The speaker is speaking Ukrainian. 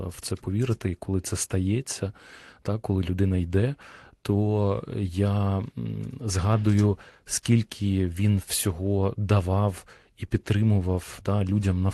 в це повірити. І коли це стається, та коли людина йде, то я згадую, скільки він всього давав і підтримував та людям